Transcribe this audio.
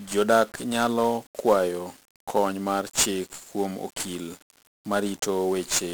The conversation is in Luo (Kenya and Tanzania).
Jodak nyalo kwayo kony mar chik kuom okil ma rito weche